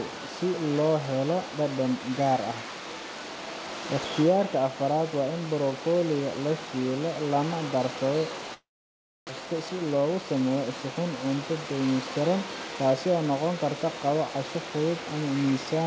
si loo helo dhadhan gaar ah ikhtiyaarka afraad waa in brokoli la shiido lana darsado baasto si loogu sameeyo suxuun cunto dhameystiran taas oo noqon karta qado ama casho fudud oo aan miisaan